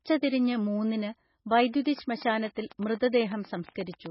ഉച്ച തിരിഞ്ഞ് മൂന്നിന് വൈദ്യുതി ശ്മശാനത്തിൽ മൃതദേഹം സംസ്കരിച്ചു